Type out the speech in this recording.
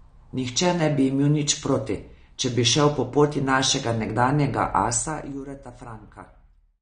Nihče ne bi imel nič proti, če bi šel po poti našega nekdanjega asa Jureta Franka.